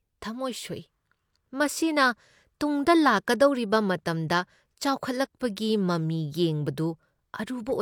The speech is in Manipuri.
ꯊꯃꯣꯏ ꯁꯣꯛꯏ, ꯃꯁꯤꯅ ꯇꯨꯡꯗ ꯂꯥꯛꯀꯗꯧꯔꯤꯕ ꯃꯇꯝꯗ ꯆꯥꯎꯈꯠꯂꯛꯄꯒꯤ ꯃꯃꯤ ꯌꯦꯡꯕꯗꯨ ꯑꯔꯨꯕ